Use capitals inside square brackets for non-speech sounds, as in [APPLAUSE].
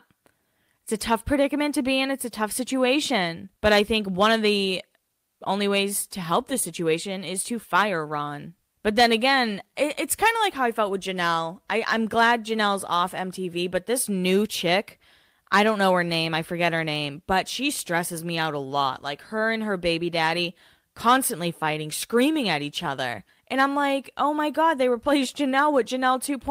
it's a tough predicament to be in. It's a tough situation. But I think one of the only ways to help the situation is to fire Ron. But then again, it, it's kind of like how I felt with Janelle. I, I'm glad Janelle's off MTV, but this new chick, I don't know her name, I forget her name, but she stresses me out a lot. Like her and her baby daddy constantly fighting, screaming at each other. And I'm like, oh my God, they replaced [LAUGHS] Janelle with Janelle